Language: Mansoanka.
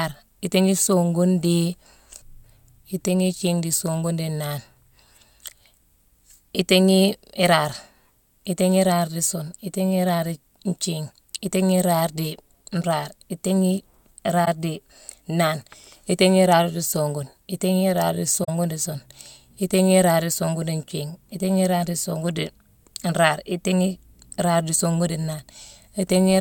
itééghi songune dii-itééghi ithiigh dii songune dii nnaane, itééghi iraare. Itééghi iraare dii suune, itééghi iraare dii nthiigh, itééghi iraare dii nraare, itééghi iraare dii nnaane, itééghi iraare dii songune, itééghi iraare dii songune dii suune, itééghi iraare dii songune dii nthiigh, itééghi iraare dii songune dii nraare, itééghi iraare dii songune dii nnaane, itééghi